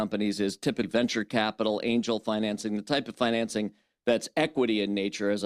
companies is typically venture capital angel financing the type of financing that's equity in nature as